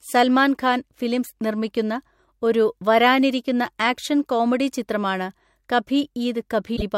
Salman Khan films നിർമ്മിക്കുന്ന ഒരു വരാനിരിക്കുന്ന ആക്ഷൻ കോമഡി ചിത്രമാണ് കഭി ഈദ് കഭി